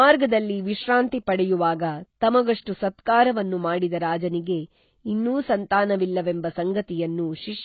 ಮಾರ್ಗದಲ್ಲಿ ವಿಶ್ರಾಂತಿ ಪಡೆಯುವಾಗ ತಮಗಷ್ಟು ಸತ್ಕಾರ ವನ್ನು ಮಾಡಿದ ರಾಜನಿಗೆ ಇನ್ನೂ ಸಂತಾನವಿಲ್ಲ ವೆಂಬ ಸಂಗತಿಯನ್ನು